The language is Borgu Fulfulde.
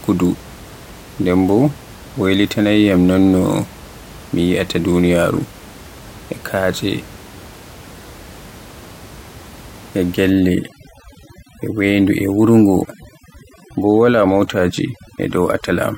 doggudu, nden bo waylitanay yam non no mi yi'ata duniyaaru e katce, e gelle e wendu e wurngo, bo wala motaaji e dow atal am.